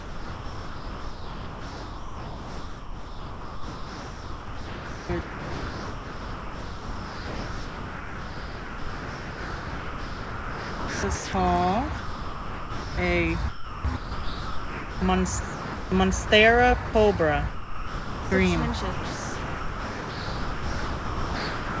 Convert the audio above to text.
30, 30. This is called a Monst Monstera Cobra Six inches.